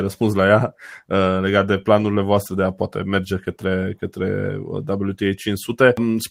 răspuns la ea, uh, legat de planurile voastre de a poate merge către, către uh, WTA 500.